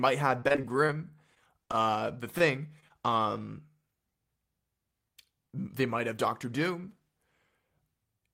might have Ben Grimm. Uh, the thing. Um, they might have Doctor Doom.